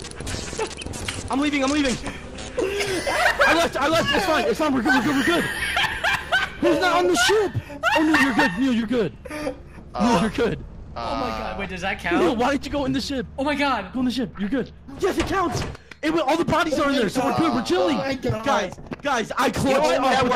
here. I'm leaving, I'm leaving. I left, I left, it's fine, it's fine, we're good, we're good, we're good. Who's not on the ship? Oh, no, you're good, Neil, you're good. Uh, Neil, you're good. Uh, oh my god, wait, does that count? Neil, why did you go in the ship? Oh my god! Go in the ship, you're good. Yes, it counts! It went, all the bodies are in there, so we're good. We're oh chilling. Oh guys, guys, I clutched you know up with